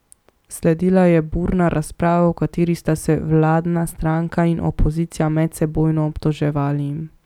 Sledila je burna razprava, v kateri sta se vladna stranka in opozicija medsebojno obtoževali.